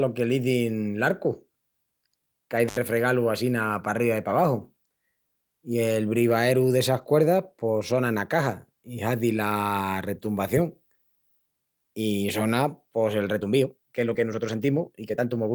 lo que l'izin l'arcu, qu'ai refregá-lu assina parriba i pabaxu. I el brivaeru d'essas cuerdas pos sona ena caxa i hazi la retumbación i sona pos el retumbíu que es lo que nusotrus sentimus i que tantu mos gusta del